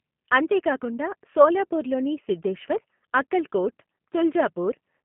అంతేకాకుండా శోలాపుర్ లోని సిద్ధేశ్వర్, అక్కల్ కోట్, తులజాపుర్,